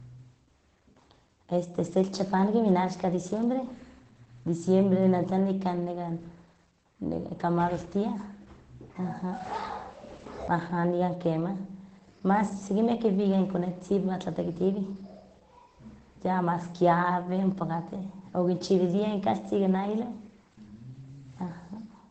este setl chapani kemin axkan diciembre, diciembre netlan ika nekan nekan kan mawiltiah, aha. Aha nikan kemah, mas sekinmeh kinwikan ikonetzitziwan tlatekitiweh, ya mas kiawi ompakateh, o kinchiwiliah inkaltzin ika naylo, aha.